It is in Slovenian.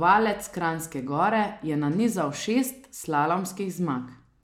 zmagovalec Kranjske Gore je nanizal šest slalomskih zmag.